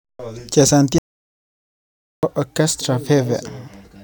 Chesan orchestra fefe